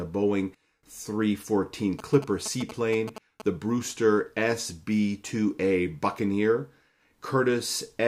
Boeing 314 Clipper seaplane, the Brewster SB2A Buccaneer, Curtiss